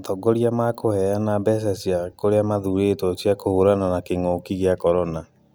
Atongoria makũheana mbeca kũrĩa mathurĩtwo cia kũhũrana na kĩ'ngũki gĩa korona